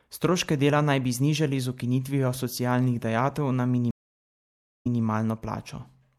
Stroške dela naj bi znižali z ukinitvijo socialnih dajatev na minimalno plačo.